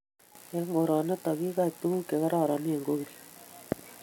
eng korot nitok kigoib tuguk chegororon kogeny